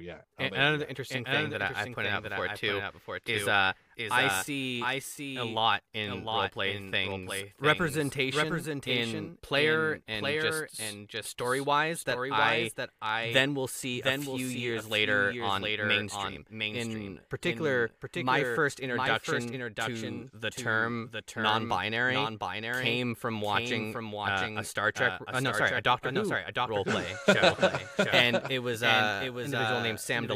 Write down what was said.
how they react. And another interesting thing that I, I pointed out before too is uh, I see a lot in roleplay things representation in player and just story wise that I then will see a few years later on mainstream. In particular, my first introduction to the term non binary came from watching uh, a Star Trek, uh, no, sorry, a Doctor Who role play show, and it was uh, a individual